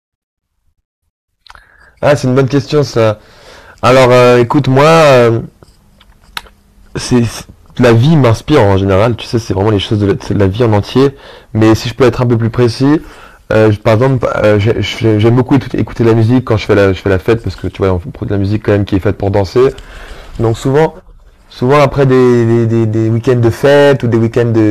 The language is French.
Ah, c'est une bonne question ça. Alors, euh, écoute, moi, euh, c'est c'est- la vie m'inspire en général. Tu sais, c'est vraiment les choses de la, de la vie en entier. Mais si je peux être un peu plus précis, euh, je- par exemple, euh, j'ai- j'ai- j'aime beaucoup écouter écouter de la musique quand je fais la, je fais la fête parce que tu vois, on produit de la musique quand même qui est faite pour danser. Donc souvent, souvent après des, des, des- des week-ends de fête ou des week-ends de,